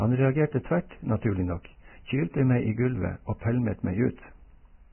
Han reagerte tvert, naturlig nok, kylte meg i gulvet og pælmet meg ut.